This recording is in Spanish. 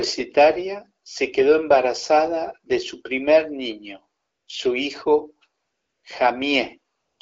universitaria se quedó embarazada de su primer niño, su hijo Jamie.